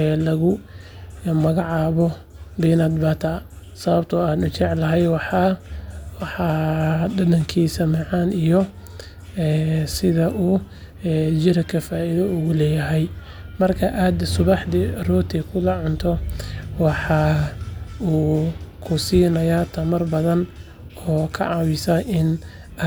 lagu magac awo waxaa dadankisa macan iyo ee sitha u jirka faida ogu leyahay marka aad cunto waxuu kusinaya tamar badan, waxaa